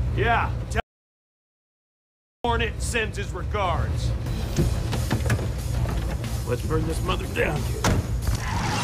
Yeah, tell Hornet sends his regards. Let's burn this mother down, kid.